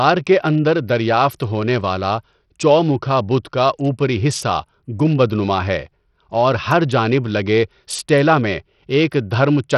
غار کے اندر دریافت ہونے والا چوموکھا بت کا اوپری حصہ گنبد نما ہے اور ہر جانب لگے سٹیلا میں ایک دھرم